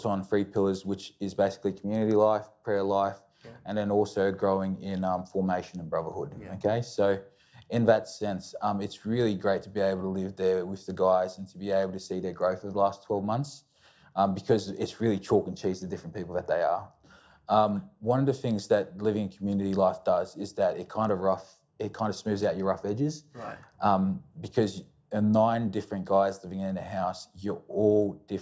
on three pillars, which is basically community life, prayer life, yeah. and then also growing in um, formation and brotherhood. Yeah. Okay, so in that sense, um, it's really great to be able to live there with the guys and to be able to see their growth over the last 12 months um, because it's really chalk and cheese the different people that they are. Um, one of the things that living in community life does is that it kind of rough, it kind of smooths out your rough edges, right? Um, because nine different guys living in a house. You're all